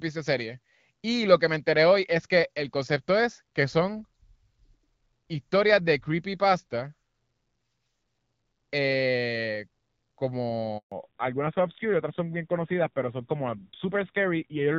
de serie. Y lo que me enteré hoy es que el concepto es que son historias de creepypasta. Eh, como algunas son obscure otras son bien conocidas, pero son como super scary y ellos